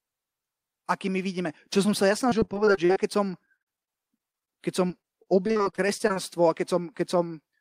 aký my vidíme. Čo som sa ja snažil povedať, že ja keď som, keď som objavil kresťanstvo a keď som, keď som